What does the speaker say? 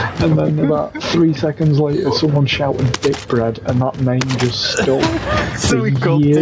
and then about three seconds later, someone shouted "Dick Bread," and that name just stuck. so we called years.